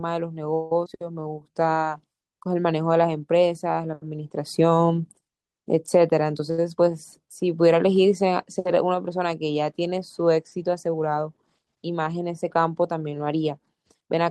de los negocios, me gusta pues, el manejo de las empresas, la administración etcétera. Entonces, pues, si pudiera elegir se- ser una persona que ya tiene su éxito asegurado y más en ese campo, también lo haría. Ven